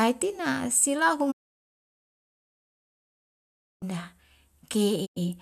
kaitina silau homa indah ke'ee